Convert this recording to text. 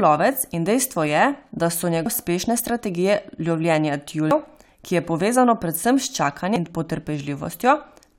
lovec in dejstvo je, da so njegove uspešne strategije lovljenja tjulnjev, ki je povezano predvsem s čakanjem in potrpežljivostjo,